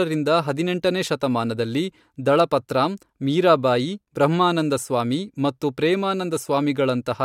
ಹದಿನೆಂಟನೇ ಶತಮಾನದಲ್ಲಿ, ದಳಪತ್ರಾಮ್, ಮೀರಾಬಾಯಿ, ಬ್ರಹ್ಮಾನಂದ ಸ್ವಾಮಿ, ಮತ್ತು ಪ್ರೇಮಾನಂದ ಸ್ವಾಮಿಗಳಂತಹ